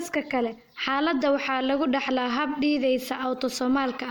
kale, xaaladda waxaa lagu dhaxlaa hab dithesa autosomalka